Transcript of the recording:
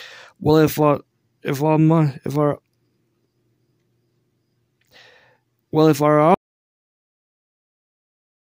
Well, if our, if our, if our well, if our Almighty